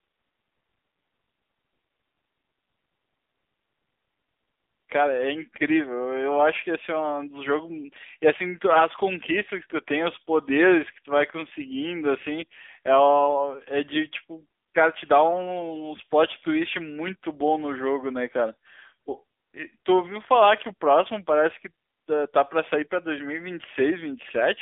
Cara, é incrível. Eu acho que esse é um dos jogos. E assim, tu- as conquistas que tu tem, os poderes que tu vai conseguindo, assim, é, o- é de tipo, cara, te dá um, uns plot twist muito bom no jogo, né, cara? O- e Tu ouviu falar que o próximo parece que tá, tá pra sair pra 2026, 27?